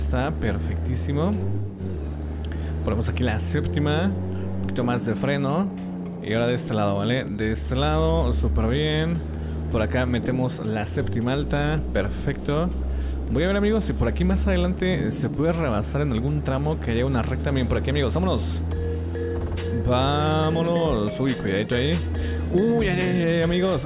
está, perfectísimo. Ponemos aquí la séptima poquito más de freno. Y ahora de este lado, ¿vale? De este lado, súper bien. Por acá metemos la séptima alta, perfecto. Voy a ver amigos si por aquí más adelante se puede rebasar en algún tramo que haya una recta bien por aquí amigos. Vámonos. Vámonos. Uy, cuidadito ahí. Uy, ay, ay, amigos.